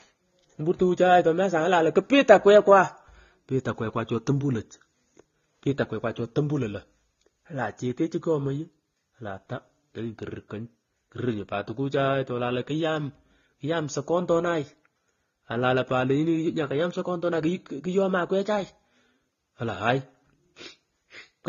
kumpurikumpur tukuchay tomi asakonga tolaro kupit akwekwa ipit akwekwa chotambula pit akwe kwa cho tampuloch io, ola achete chikwomoghi olan nyanykurur kuny runyu pat tukuchai tolalo kuyam kuyam soko stationary olabo pat lenyini nyakayam sokontonay kuyomo akwecha olaan aay